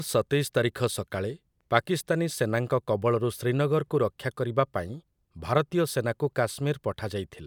ସତେଇଶ ତାରିଖ ସକାଳେ, ପାକିସ୍ତାନୀ ସେନାଙ୍କ କବଳରୁ ଶ୍ରୀନଗରକୁ ରକ୍ଷା କରିବା ପାଇଁ, ଭାରତୀୟ ସେନାକୁ କାଶ୍ମୀର ପଠାଯାଇଥିଲା